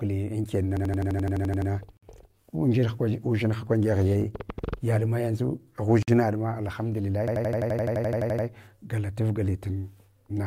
galgli ankenna, udʒinha kwan ngeghe yayi. Yaɗma yanʒu agha udʒinaɗ na alhamdullahi, galataf galai